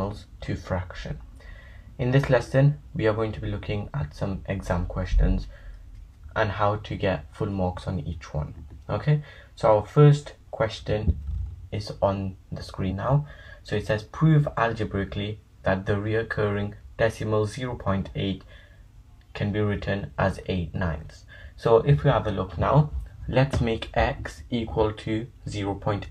to fraction. In this lesson we are going to be looking at some exam questions and how to get full marks on each one. Okay, so our first question is on the screen now. So it says prove algebraically that the reoccurring decimal 0.8 can be written as 8 ninths. So if we have a look now, let's make x equal to 0.8